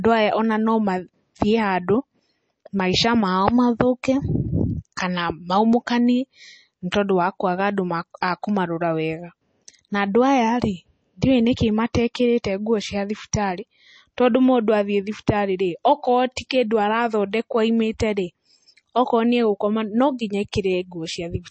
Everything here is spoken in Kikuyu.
aya ona no mathiĩ handũ maica mao mathũke kana maumũkani tondũ wa kũaga andũ a kũmarora wega. Na andũ aya-rĩ ndĩũ nĩkĩ matekĩrĩte nguo cia thibitarĩ tondũ mũndũ athiĩ thibitarĩ-rĩ, okorũo ti kĩndũ arathondekwo oimĩte-rĩ, okorũo nĩ gũkoma nonginya ekĩre nguo cia